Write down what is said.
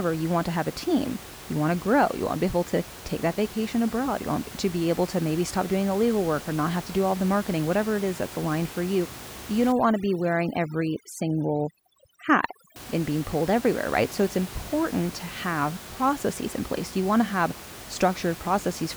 You want to have a team. You want to grow. You want to be able to take that vacation abroad. You want to be able to maybe stop doing the legal work or not have to do all the marketing, whatever it is that's aligned for you. You don't want to be wearing every single hat and being pulled everywhere, right? So it's important to have processes in place. You want to have structured processes